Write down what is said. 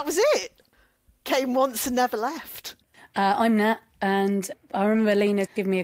was it. Came once and never left. Uh, I'm Nat, and I remember Lena giving me a